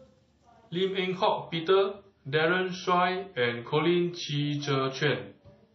Lim Eng Hock Peter Daren Shiau and Colin Qi Zhe Quan